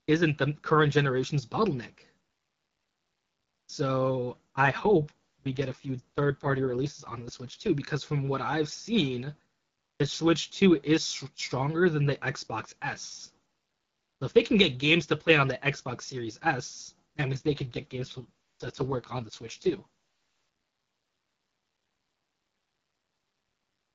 isn't the current generation's bottleneck. So I hope we get a few third party releases on the Switch too, because from what I've seen, the Switch 2 is stronger than the Xbox S. So if they can get games to play on the Xbox Series S, that means they could get games to, to, to work on the Switch Two.